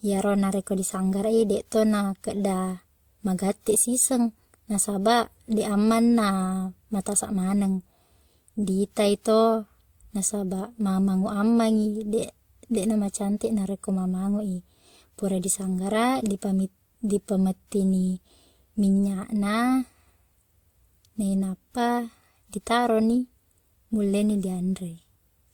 iyero narekko disanggaraq i deq to makkedda magatti siseng nasabaq deq amma na matasaq maneng diitai to nasabaq mamanguq amma i deq- deqna macantik narekko mamanguq i pura disanggaraq dipamit- dipamettini minyakna nainappa ditaroni mulleni dianre